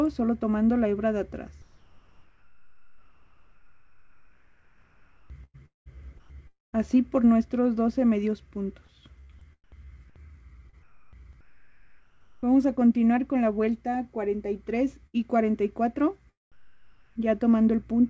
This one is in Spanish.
solo tomando la hebra de atrás. Así por nuestros 12 medios puntos. Vamos a continuar con la vuelta 43 y 44, ya tomando el punto